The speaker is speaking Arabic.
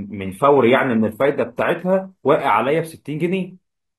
من فور يعني من الفايده بتاعتها واقع عليا ب 60 جنيه